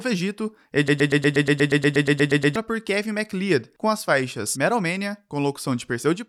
Egito, edição por Kevin MacLeod, com as faixas Metalmania, com locução de Perseu de